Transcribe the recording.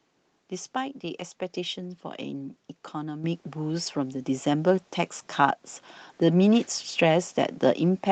despite the expectations for an economic boost from the December tax cuts the minutes stressed that the impact